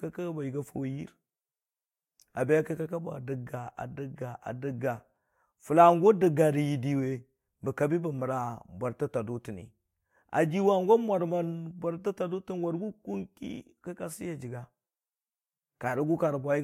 ka kaʊwi bwi a yɨgir a faʊwe yiir, a be ki ka kabi a dəgga a dagga, fʊla hangʊ dəgga rə yiiri we bə kabi bə məra bwartə ta dʊtənni a jiwe hangʊ a mʊrmən bwartə ta dʊ tən ni, warigʊ kʊng ki kə ka jəgagʊ ka rə bwai ga, merə gʊ ka rə bwai